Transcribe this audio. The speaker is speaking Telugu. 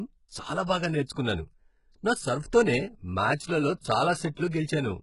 చాలా బాగా నేర్చుకున్నాను. నా సర్వ్తోనే మ్యాచ్లలో చాలా సెట్లు గెలిచాను.